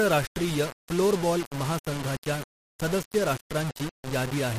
आंतरराष्ट्रीय फ्लोरबॉल महासंघाच्या सदस्य राष्ट्रांची यादी आहे.